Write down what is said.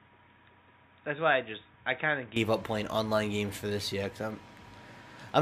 That's why I just I kind of gave up playing online games for this year because I'm I'm